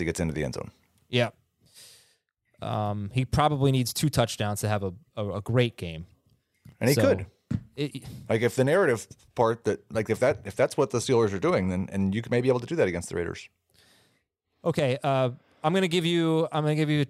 he gets into the end zone. Yeah. Um, he probably needs two touchdowns to have a, a, a great game. And he so, could. It, like if the narrative part that like if that if that's what the Steelers are doing, then and you may be able to do that against the Raiders. Okay, uh, I'm gonna give you I'm gonna give you